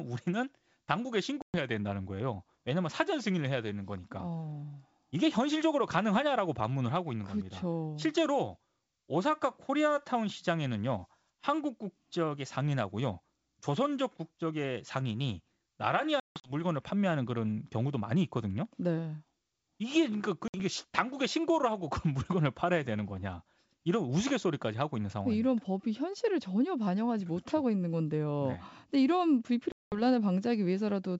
우리는 당국에 신고를 해야 된다는 거예요. 왜냐면 사전 승인을 해야 되는 거니까. 어. 이게 현실적으로 가능하냐라고 반문을 하고 있는 겁니다. 그쵸. 실제로 오사카 코리아타운 시장에는요. 한국 국적의 상인하고요. 조선족 국적의 상인이 나란히 앉아서 물건을 판매하는 그런 경우도 많이 있거든요. 네. 이게 그러니까 그 이게 당국에 신고를 하고 그 물건을 팔아야 되는 거냐. 이런 우스갯소리까지 하고 있는 상황. 이런 법이 현실을 전혀 반영하지 그렇죠. 못하고 있는 건데요. 네. 근데 이런 불필요한 논란을 방지하기 위해서라도